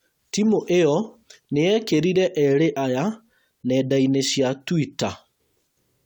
Timũ ĩyo nĩyekĩrire eerĩ aya nenda inĩ cia Twitter